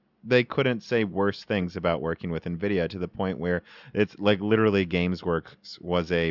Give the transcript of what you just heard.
they couldn't say worse things about working with Nvidia to the point where it's like literally GameWorks was a